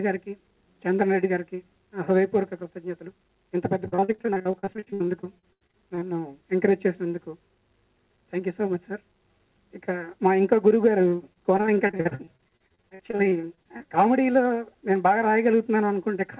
గారికి చంద్రన్ రెడ్డి గారికి హృదయపూర్వక కృతజ్ఞతలు ఇంత పెద్ద ప్రాజెక్ట్లో నాకు అవకాశం ఇచ్చినందుకు నన్ను ఎంకరేజ్ చేసినందుకు thank you so much sir ఇక మా ఇంకో గురువు గారు కోన వెంకట్ గారు యాక్చువల్లీ కామెడీలో నేను బాగా రాయగలుగుతున్నాను అనుకుంటే